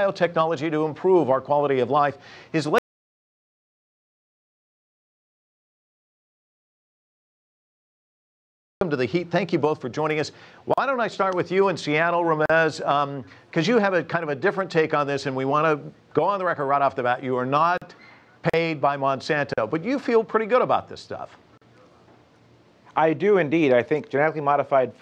biotechnology to improve our quality of life. His latest to the heat. Thank you both for joining us. Why don't I start with you in Seattle, Ramez? because um, you have a kind of a different take on this, and we want to go on the record right off the bat. You are not paid by Monsanto, but you feel pretty good about this stuff. I do indeed. I think genetically modified